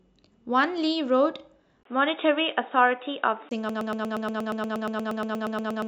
Wan Lee Road Monetary Authority of Singapore